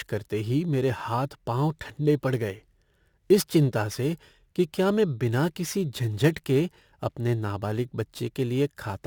करते ही मेरे हाथ पाँव ठंडे पड़ गए इस चिंता से कि क्या मैं बिना किसी झंझट के अपने नाबालिग बच्चे के लिए खाता